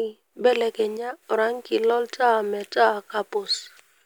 belekenya orangi lontaa metaa kapuz